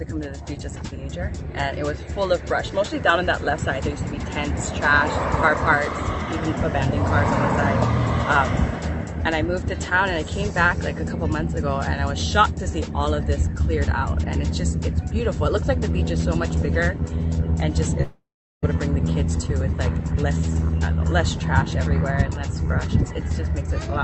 to come to this beach as a teenager and it was full of brush, mostly down on that left side. There used to be tents, trash, car parts, even abandoned cars on the side. Um, and I moved to town and I came back like a couple months ago and I was shocked to see all of this cleared out and it's just, it's beautiful. It looks like the beach is so much bigger and just, it's to bring the kids to with like less, know, uh, less trash everywhere and less brush. it just makes it a lot